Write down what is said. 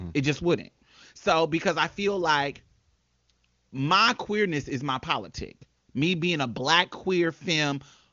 It just wouldn't. So because I feel like my queerness is my politic. Me being a black queer femme